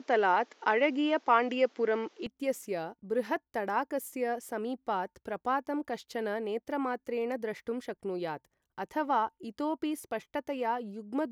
पर्वततलात् अझगियापण्डियापुरम् इत्यस्य बृहत्तडागस्य समीपात् प्रपातं कश्चन नेत्रमात्रेण द्रष्टुं शक्नुयात्, अथ वा इतोपि स्पष्टतया